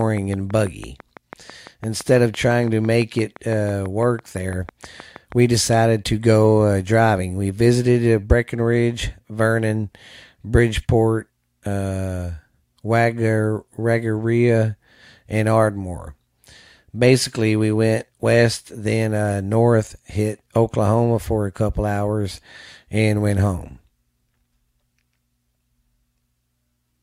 boring and buggy. Instead of trying to make it uh, work there, we decided to go uh, driving. We visited Breckenridge, Vernon, Bridgeport, uh, Wagger, and Ardmore. Basically, we went west, then uh, north, hit Oklahoma for a couple hours, and went home.